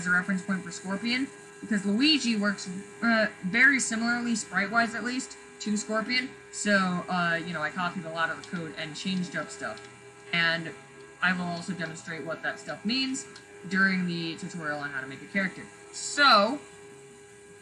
a reference point for Scorpion, because Luigi works uh, very similarly, sprite-wise at least, to Scorpion. So, uh, you know, I copied a lot of the code and changed up stuff. And I will also demonstrate what that stuff means during the tutorial on how to make a character. So,